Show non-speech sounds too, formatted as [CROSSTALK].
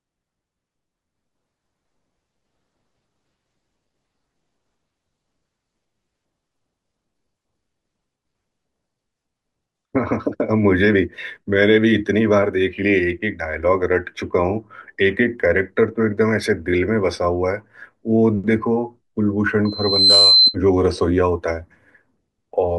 [LAUGHS] मुझे भी मैंने भी इतनी बार देख ली एक एक डायलॉग रट चुका हूँ एक एक कैरेक्टर तो एकदम ऐसे दिल में बसा हुआ है वो देखो कुलभूषण खरबंदा जो रसोइया होता है